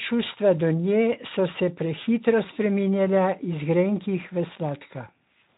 čustva do nje so se prehitro spreminjala iz grenkih v sladka.